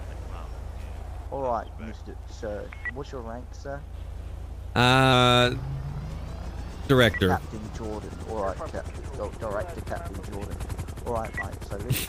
All right, Mister Sir. What's your rank, sir? Uh, Director. Captain Jordan. All right, Captain. Oh, director Captain Jordan. All right, Mike. So